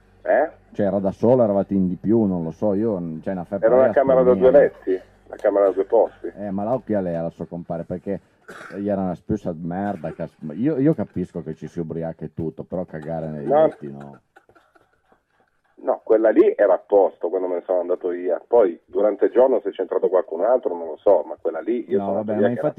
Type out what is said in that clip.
Eh? Cioè era da sola, eravate in di più, non lo so, io c'è cioè, una Era una camera da due letti, la camera da due posti. Eh, ma lei, al suo compare perché era una spesa merda. Io, io, capisco che ci si ubriaca e tutto, però cagare nei no. Letti, no. No, quella lì era a posto quando me ne sono andato via. Poi durante il giorno se c'è entrato qualcun altro non lo so, ma quella lì io No, vabbè, ma infatti